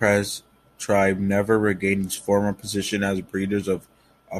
Perce tribe never regained its former position as breeders of